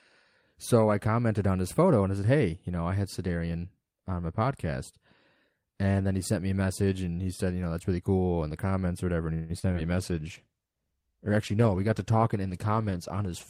so I commented on his photo and I said, hey, you know, I had Sidarian on my podcast. And then he sent me a message and he said, you know, that's really cool in the comments or whatever. And he sent me a message. Or actually, no, we got to talking in the comments on his